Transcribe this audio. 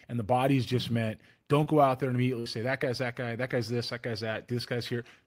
and the bodies just meant don't go out there and immediately say that guy's that guy, that guy's this, that guy's that, this guy's here.